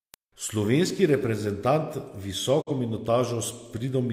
Slovenski reprezentant visoko minutažo s pridom